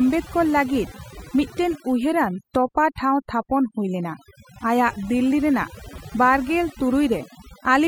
ᱟᱢᱵᱮᱫᱽᱠᱚᱨ ᱞᱟᱹᱜᱤᱫ ᱢᱤᱫᱴᱟᱝ ᱩᱭᱦᱟᱹᱨᱟᱱ ᱛᱚᱯᱟ ᱴᱷᱟᱣ ᱛᱷᱟᱯᱚᱱ ᱦᱩᱭ ᱞᱮᱱᱟ ᱟᱭᱟᱜ ᱫᱤᱞᱞᱤ ᱨᱮᱱᱟᱜ ᱵᱟᱨᱜᱮᱞ ᱛᱩᱨᱩᱭ ᱨᱮ,